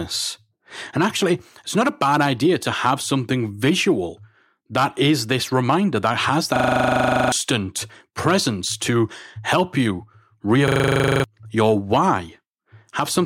And actually, it's not a bad idea to have something visual that is this reminder that has that constant presence to help you reaffirm your why. Have something